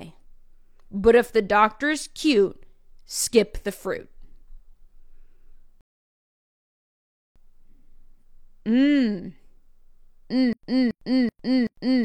but if the doctor is cute, skip the fruit. Mmm. Mmm.